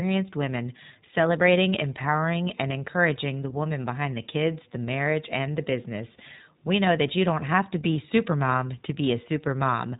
experienced women, celebrating, empowering, and encouraging the woman behind the kids, the marriage, and the business. We know that you don't have to be supermom to be a supermom,